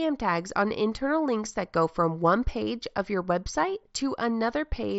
tags on internal links that go from one page of your website to another page